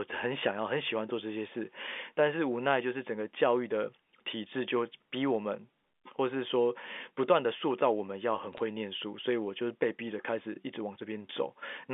很想要，很喜欢做这些事，但是无奈就是整个教育的体制就逼我们，或是说不断的塑造我们要很会念书，所以我就被逼着开始一直往这边走。